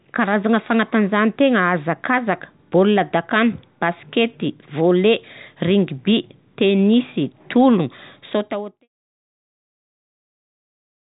Karazagna fagnatanjahan-tegna: Hazakazaka, Bôligna dakana, Baskety, volley, Ringby, Tenisy, Tologno, Saute à hauteur, Saute à longueur, Mandagno,